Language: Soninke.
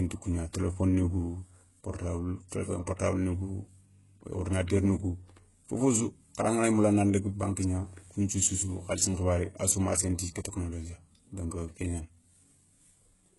ti kougna téléphoni kou portable telephone portable ni kou, ordinateur ni kou fofo sou hara ngana gna moula a nan daga bank gna koun thiou sou sou khalssi nkhibaré a sou marsséne ti ké technologi ya, donc ké gnani.